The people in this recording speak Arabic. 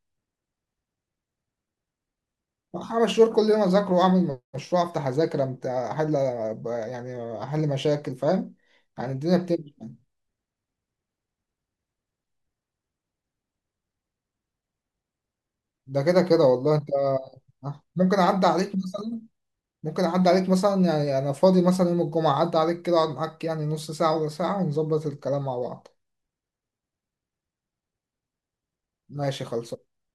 خمس شهور كل يوم أذاكر وأعمل مشروع أفتح أذاكر أمت- أحل يعني أحل مشاكل فاهم يعني الدنيا بتمشي ده كده كده والله أنت آه. ممكن أعدي عليك مثلا ممكن أعدي عليك مثلا يعني أنا فاضي مثلا يوم الجمعة أعدي عليك كده أقعد معاك يعني نص ساعة ولا ساعة ونظبط الكلام مع بعض ماشي خلصان